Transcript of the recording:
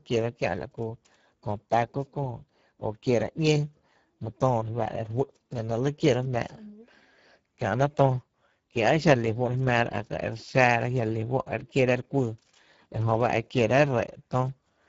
kierá’ kiä’ la kö taco köö o kierá’ ´ñen my töö re fáá’ra e re juý’ la nɇ re lɇ kierá’ jnáá’ kiä’náá’ töö ki a exa re lí fó’ re jmⱥⱥra a ka e re xáára jia’ re lí fó’ e re kiera e re kuÿÿ e jöba e kieráá’ e ree’ töö